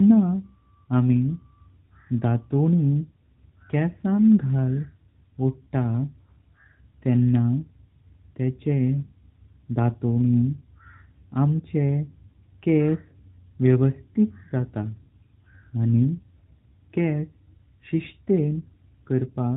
जेंव्हा आम्ही दातांनी केसानी घाल ओडता तेंव्हा तेचें दातांनी आमचें केस व्यवस्थित जात। आनी केस शिस्तें करून